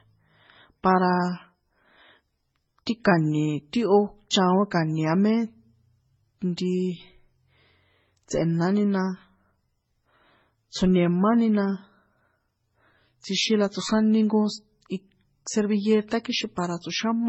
paraaaa, ti ka̱ni̱ ti ó chaon ka̱nie a mé, ntiii. tsꞌenani na, tso̱ni̱máni na, tsjixin la tsoxrani nko sk ik servilleta kixin para tsoxámá